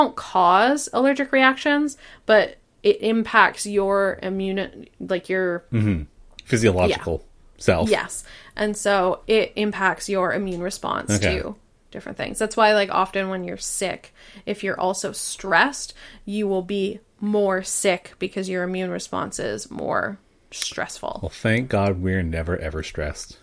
won't cause allergic reactions, but it impacts your immune, like your mm-hmm physiological yeah. self. Yes. And so it impacts your immune response okay. to different things. That's why like often when you're sick, if you're also stressed, you will be more sick because your immune response is more stressful. Well, thank God we're never ever stressed.